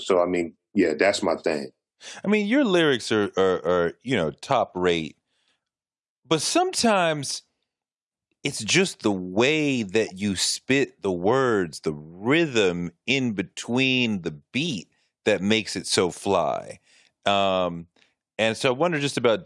so I mean, yeah, that's my thing. I mean, your lyrics are, are, are you know top rate, but sometimes it's just the way that you spit the words, the rhythm in between the beat that makes it so fly. Um, and so I wonder just about